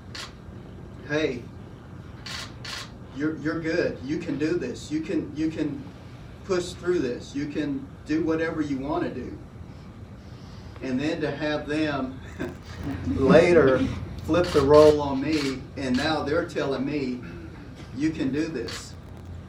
hey, you're, you're good. You can do this. You can, you can push through this. You can do whatever you want to do. And then to have them later flip the role on me, and now they're telling me, you can do this.